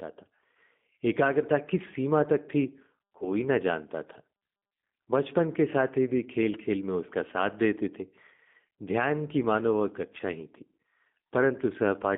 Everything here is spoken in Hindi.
था एकाग्रता किस सीमा तक थी कोई न जानता था बचपन के ही भी खेल खेल में उसका साथ देते थे ध्यान की मानो वह कक्षा ही थी परंतु सहपाठियों